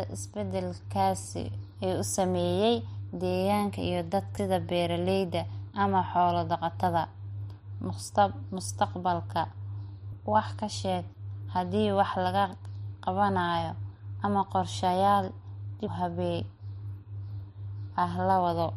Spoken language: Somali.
isbedelkasi u sameyey deganka iyo sidha dadka beeraleyda ama xoola daqatada mustaqbalka ,wax kasheg hadi wax laga qawanayo ama qorshayal dib hawe ah lawadho.